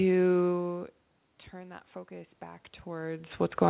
to turn that focus back towards what's going on